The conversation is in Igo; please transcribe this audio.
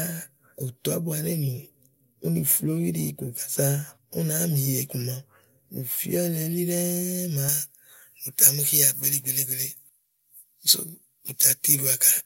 òto ábua néènù úni flòówu íɖì kò kása ú náa mì yè iku màaɖu. ù fíɔlɛ elí ɖɛ́ɛ́ màa bù tà mi hià gbèele gbèele gbèele. úni sú bù tà tiɖòà káà.